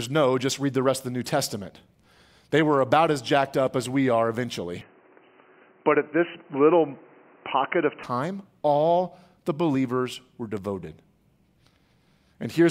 is no, just read the rest of the New Testament. They were about as jacked up as we are eventually. But at this little pocket of time, all the believers were devoted. And here's